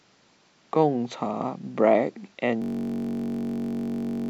Gongcha Bragg and